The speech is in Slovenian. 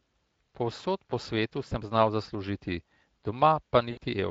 Povsod po svetu sem znal zaslužiti, doma pa niti